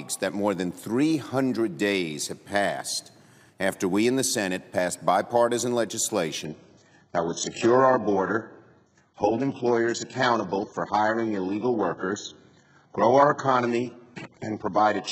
that more than 300 days have passed after we in the Senate passed bipartisan legislation that would secure our border, hold employers accountable for hiring illegal workers, grow our economy, and provide a